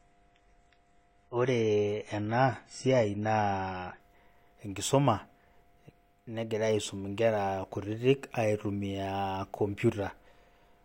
Ore enasiai naa, enkisuma, negirai aisum inkera kutitik aitumia computer.